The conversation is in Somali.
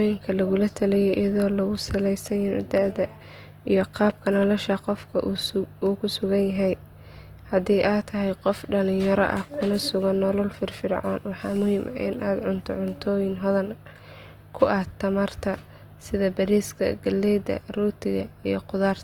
lagugula taliyo iyadoo lagu saleynayo da’da iyo qaabka nolosha qofku ku sugan yahay. Haddii aad tahay qof dhalinyaro ah kuna sugan nolol firfircoon waxaa muhiim ah in aad cunto cuntooyin hodan ku ah tamarta sida bariiska, galleyda, rootiga iyo khudaarta.